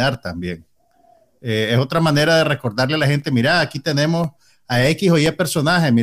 también. Eh, es otra manera de recordarle a la gente, mira, aquí tenemos a X o Y personaje,